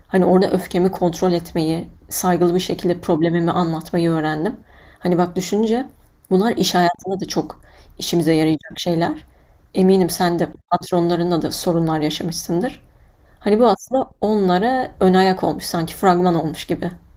Hani orada öfkemi kontrol etmeyi, saygılı bir şekilde problemimi anlatmayı öğrendim. Hani bak düşünce, bunlar iş hayatında da çok işimize yarayacak şeyler. Eminim sen de patronlarınla da sorunlar yaşamışsındır. Hani bu aslında onlara ön ayak olmuş, sanki fragman olmuş gibi.